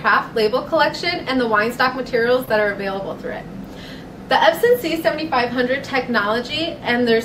craft label collection and the wine stock materials that are available through it. The Epson C7500 technology and their